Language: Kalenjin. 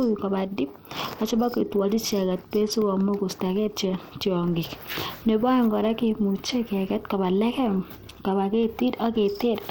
pa keistachi